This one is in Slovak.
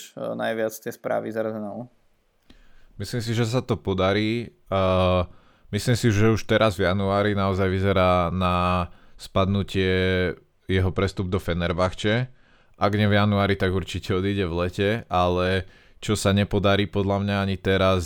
uh, najviac tie správy z Arsenalu. Myslím si, že sa to podarí. Uh, myslím si, že už teraz v januári naozaj vyzerá na spadnutie jeho prestup do Fenerbahče. Ak nie v januári, tak určite odíde v lete, ale čo sa nepodarí podľa mňa ani teraz